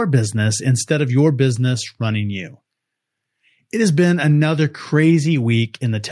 business instead of your business running you. It has been another crazy week in the